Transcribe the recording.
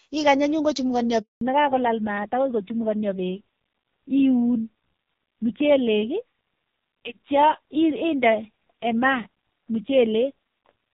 ikany anyun kochamukonio nakakolaal maat akoi kochamukonio peek. iuun mcheleki itcha i- iinde maat mchelek